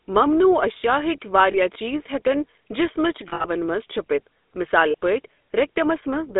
ممنوعہ اشیاء ہٕکۍ واریٛاہ چیٖز ہٮ۪کَن جسمٕچ گہاوَن منٛز چھُپِتھ، مثال پٲٹھۍ ریکٹمَس منٛز